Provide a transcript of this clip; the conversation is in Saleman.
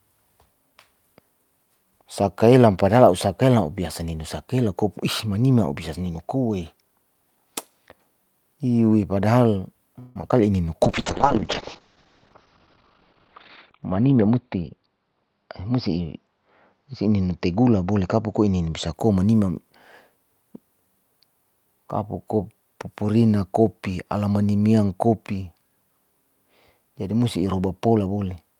sakaelang padahal a'u sakael nau biasa ninu sakela kopi iss, maima a'u bisa ninu koa ee iyoe padahal makali ininu kopi talalu jadi manime amuti musti ininu tegula bole kapo ko ininu bisa komanimam kapo kop popurina kopi alama nimiam kopi jadi musi iroba pola bole.